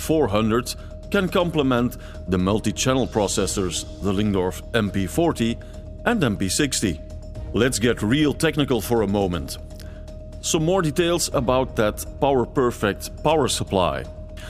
8400 can complement the multi-channel processors, the Lyngdorf MP40 and MP60. Let's get real technical for a moment. Some more details about that Power Perfect power supply.